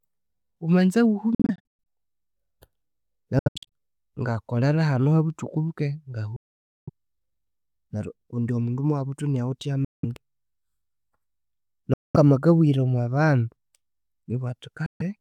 wamaza wuhume ngakolhere hanu habuthuku bukye ngahume neryo kundi mundu mwabuthwa yinawithe ameghenge nomukama akabuwira omwabandu yinabuwathikale.